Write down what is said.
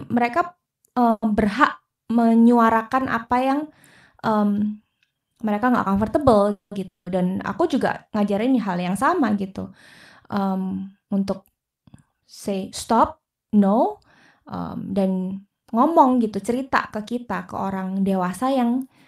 mereka uh, berhak menyuarakan apa yang um, mereka nggak comfortable gitu dan aku juga ngajarin hal yang sama gitu um, untuk say stop no um, dan ngomong gitu cerita ke kita ke orang dewasa yang